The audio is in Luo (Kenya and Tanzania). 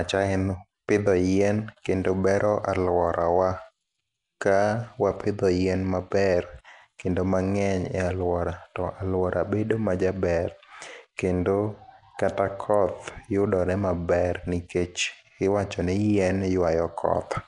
pacha en pidho yien, kendo bero alworawa. Ka wapidho yien maber, kendo mangény e alwora, to alwora bedo ma jaber, kendo kata koth yudore maber, nikech iwacho ni yien ywayo koth.